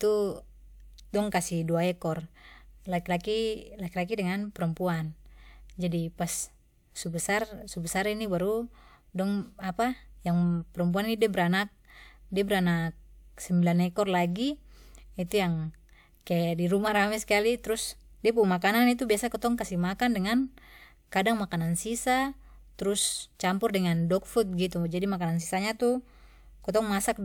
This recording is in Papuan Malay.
itu dong kasih dua ekor laki laki dengan perempuan jadi pas su besar su besar ini baru dong yang perempuan ini de beranak de beranak sembilan ekor lagi itu yang kaya di rumah rame skali trus de pu makanan itu biasa kitong kasih makan dengan kadang makanan sisa trus campur dengan dogfood begitu jadi makanan sisanya tu kitong masak